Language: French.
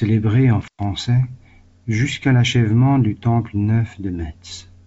célébrés en français jusqu’à l’achèvement du Temple Neuf de Metz.